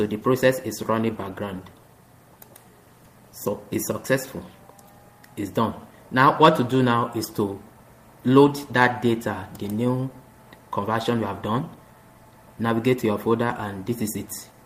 the process is running background so it's successful it's done now what to do now is to load that data the new conversion you have done navigate to your folder and this is it